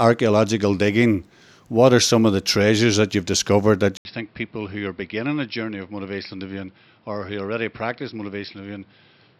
archaeological digging? What are some of the treasures that you've discovered that you think people who are beginning a journey of motivational interviewing or who already practice motivational interviewing